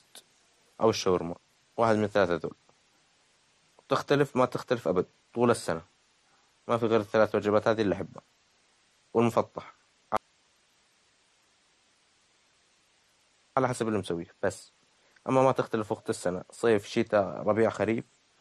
أو الشاورما، واحد من الثلاثة دول، تختلف ما تختلف أبد طول السنة، ما في غير الثلاث وجبات هذي إللي أحبها، والمسطح، على حسب إللي مسويه، بس إما صيف، شتاء، ربيع، خريف